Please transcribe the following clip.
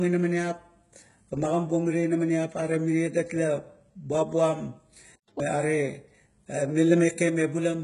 inamaniap ga magamabuong irie inamaniap are mire gat la buabuam, are la meke mebulam,